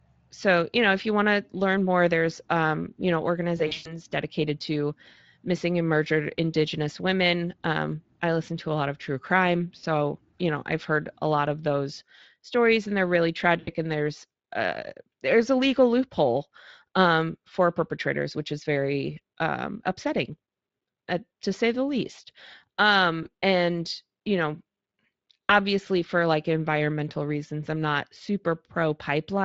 so, you know, if you want to learn more, there's, um, you know, organizations dedicated to missing and murdered indigenous women. Um, I listen to a lot of true crime. So, you know, I've heard a lot of those stories and they're really tragic and there's uh, there's a legal loophole um, for perpetrators, which is very um, upsetting, uh, to say the least. Um, and you know, obviously for like environmental reasons, I'm not super pro pipelines,